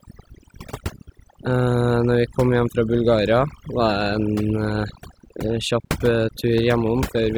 Når vi kom hjem fra Bulgaria, var jeg en kjapp tur hjemom før